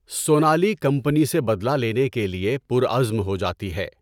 Sonali company سے بدلہ لینے کے لیے پرعزم ہو جاتی ہے۔